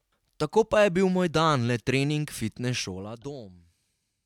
Tako pa je bil moj dan le trening, fitnes, šola, dom ...